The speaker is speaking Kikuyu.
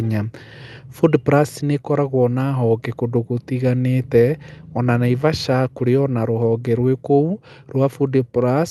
Kenya. Food plus nĩĩkoragwo na honge kũndũ gũtiganĩte ona Naivasha kũrĩ ona rũhonge rwĩ kũũ rwa food plus